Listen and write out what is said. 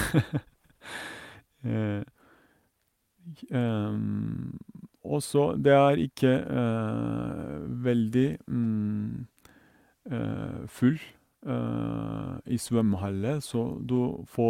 j Og så det er ikke veldig full i svømmehallen, så du får...